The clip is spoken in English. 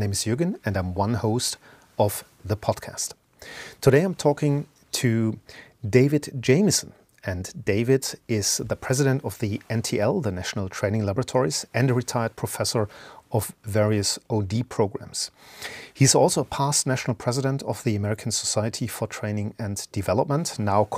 name is Jürgen and I'm one host of the podcast. Today I'm talking to David Jamieson. And David is the president of the NTL, the National Training Laboratories, and a retired professor of various OD programs. He's also a past national president of the American Society for Training and Development, now